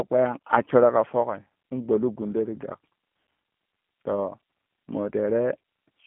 kpeeya asshoro ka foki in gbolu gundol ti gak too moo teere